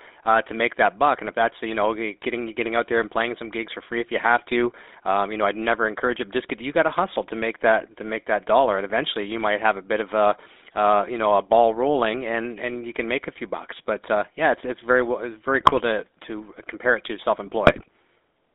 uh, to make that buck. And if that's, you know, getting getting out there and playing some gigs for free if you have to, um, you know, I'd never encourage it. Just get, you got to hustle to make that to make that dollar. And eventually you might have a bit of a, uh, you know, a ball rolling and, and you can make a few bucks. But uh, yeah, it's, it's very, well, it's very cool to, to compare it to self employed.